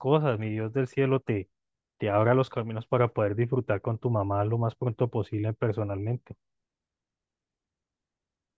cosas, mi Dios del cielo te, te abra los caminos para poder disfrutar con tu mamá lo más pronto posible personalmente.